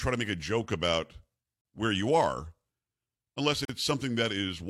try to make a joke about where you are, unless it's something that is